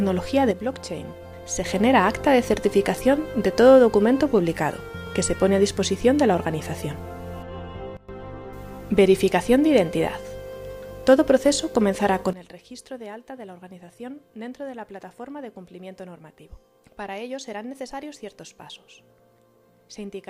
tecnología de blockchain. Se genera acta de certificación de todo documento publicado, que se pone a disposición de la organización. Verificación de identidad. Todo proceso comenzará con el registro de alta de la organización dentro de la plataforma de cumplimiento normativo. Para ello serán necesarios ciertos pasos. Se indicarán